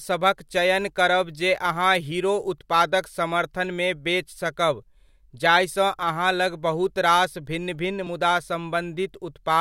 चयन करब जे अहाँ हीरो उत्पादक समर्थनमे बेच सकब जाहिसँ अहाँ लग बहुत रास भिन्न भिन्न मुदा सम्बन्धित उत्पाद